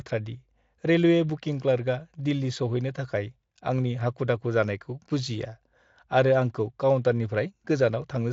बाथ्रादि railway booking क्लार्कआ दिल्ली सौहैनो थाखाय आंनि हाखु दाखु जानायखौ बुजिया आरो आंखौ काउन्टारनिफ्राय गोजानाव